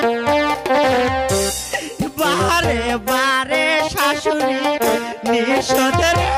নিষদের